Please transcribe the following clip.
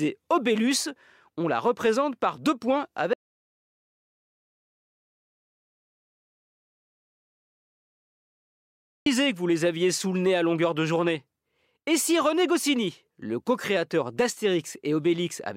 Obélus, on la représente par deux points avec disais que vous les aviez sous le nez à longueur de journée, et si René Goscinny, le co-créateur d'Astérix et Obélix avec